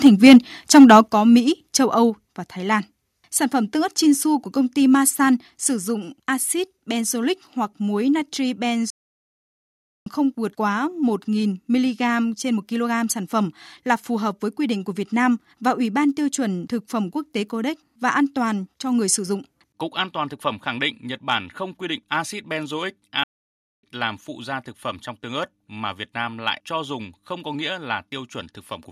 thành viên, trong đó có Mỹ, châu Âu và Thái Lan. Sản phẩm tương ớt Chinsu của công ty Masan sử dụng axit benzoic hoặc muối natri benzoate không vượt quá 1.000 mg trên 1 kg sản phẩm là phù hợp với quy định của Việt Nam và Ủy ban tiêu chuẩn thực phẩm quốc tế Codex và an toàn cho người sử dụng. Cục An toàn thực phẩm khẳng định Nhật Bản không quy định axit benzoic, axit làm phụ gia thực phẩm trong tương ớt mà Việt Nam lại cho dùng không có nghĩa là tiêu chuẩn thực phẩm của